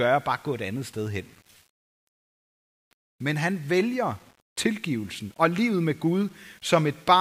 gøre, bare gå et andet sted hen. Men han vælger tilgivelsen og livet med Gud som et barn,